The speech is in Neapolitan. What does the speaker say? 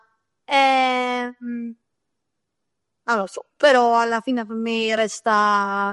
e non lo so. Però alla fine p' me resta